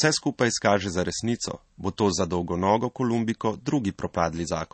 vse skupaj izkaže za resnico, bo to za dolgonogo Kolumbijko drugi propadli